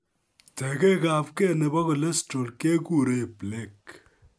Tegek abgei nebo cholesterol keguren plaque